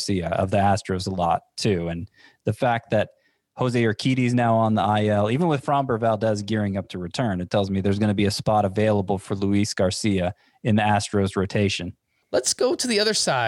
Garcia of the Astros a lot too, and the fact that Jose Urquidy's now on the IL, even with Framber Valdez gearing up to return, it tells me there's going to be a spot available for Luis Garcia in the Astros rotation. Let's go to the other side,